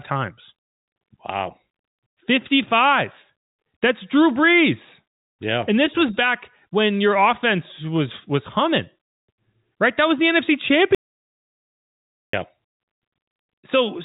times. Wow. 55. That's Drew Brees. Yeah. And this was back when your offense was was humming. Right? That was the NFC championship Yeah. So